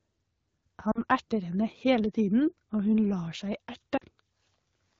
Han erter henne hele tiden og hun lar seg erte.